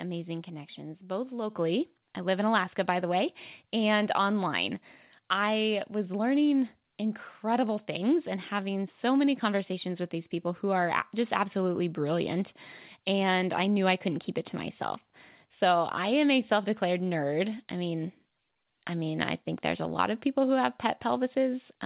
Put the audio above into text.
amazing connections, both locally, I live in Alaska, by the way, and online. I was learning incredible things and having so many conversations with these people who are just absolutely brilliant. And I knew I couldn't keep it to myself. So I am a self declared nerd. I mean, I mean, I think there's a lot of people who have pet pelvises